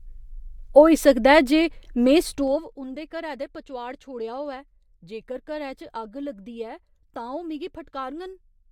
होई सकदा ऐ जे में स्टोव उं'दे घरै दे पचोआड़ छोड़ेआ होऐ। जेकर घरै च अग्ग लगदी ऐ तां ओह् मिगी फटकारङन।